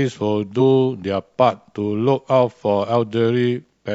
will do their part to look out for elderly